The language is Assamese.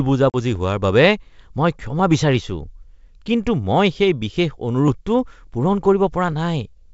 বুজাবুজি হোৱাৰ বাবে মই ক্ষমা বিচাৰিছোঁ, কিন্তু মই সেই বিশেষ অনুৰোধটো পূৰণ কৰিব পৰা নাই।